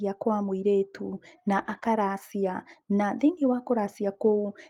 kwa mũirĩtu na akaracia na thĩiniĩ wa kũracia kũu,